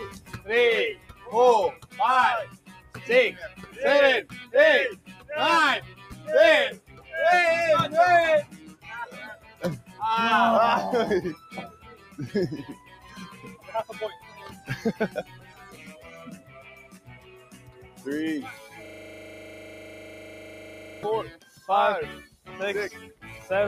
five, six, seven, eight, nine, ten, eight, eight. Ah. half a point. Three, four, five, six, six seven,